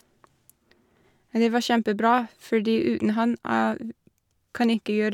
Men det var kjempebra, fordi uten han jeg v kan ikke gjøre